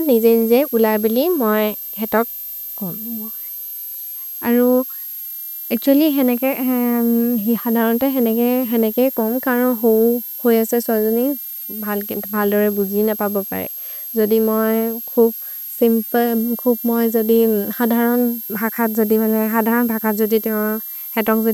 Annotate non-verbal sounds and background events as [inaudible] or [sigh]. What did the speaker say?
निजेन् निजे उल बिलि मोइ जतो कोन्। [hesitation] अरु, अच्तुअल्ल्य् हेनेके, [hesitation] हि हधरन्ते हेनेके, हेनेके कोन्, करो होइ असे सोजोनि भल् दोरे बुजिन पबोबरे। जोदि मोइ खुब् सिम्प्ले, खुब् मोइ जोदि [hesitation] हधरन् भकत् जोदि, जोदि मेने हधरन् भकत् जोदि तेम हतोन्ग् जोदि